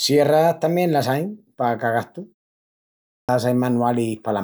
Sierras tamién las ain pa ca gastu. Las ain manualis pala